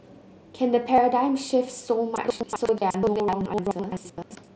can the paradigm shift so much so there are no wrong answers